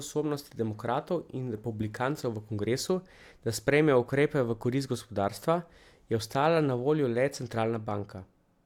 nesposobnosti demokratov in republikancev v kongresu, da sprejmejo ukrepe v korist gospodarstva, je ostala na voljo le centralna banka.